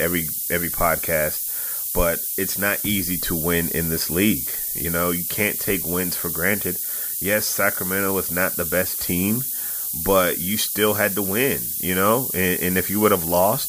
every every podcast, but it's not easy to win in this league. You know, you can't take wins for granted. Yes, Sacramento was not the best team, but you still had to win, you know? And, and if you would have lost,